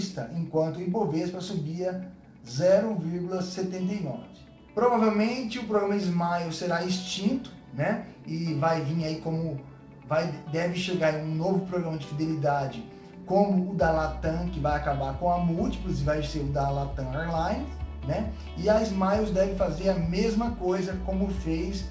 enquanto o Ibovespa subia 0,79. Provavelmente o programa Smile será extinto, né? E vai vir aí como vai deve chegar um novo programa de fidelidade, como o da Latam, que vai acabar com a múltiplos e vai ser o da Latam Airlines, né? E a Smiles deve fazer a mesma coisa como fez